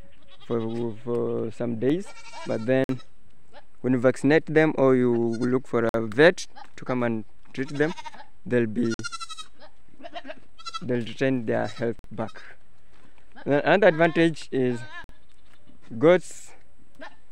for, for some days, but then when you vaccinate them or you look for a vet to come and treat them, they'll be they'll retain their health back. Another advantage is goats